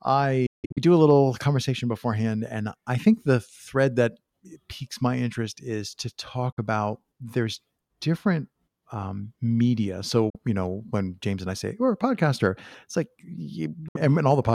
I we do a little conversation beforehand, and I think the thread that piques my interest is to talk about there's different um, media. So, you know, when James and I say we're a podcaster, it's like, and when all the